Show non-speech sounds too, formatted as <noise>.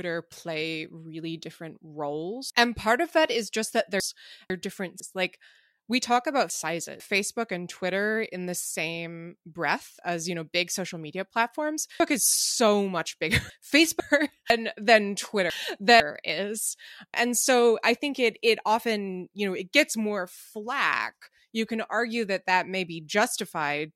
play really different roles. And part of that is just that they're different sizes. Like, we talk about Facebook and Twitter in the same breath as, you know, big social media platforms. Facebook is so much <laughs> bigger than than Twitter is. And so I think it it often, you know, it gets more flack. You can argue that that may be justified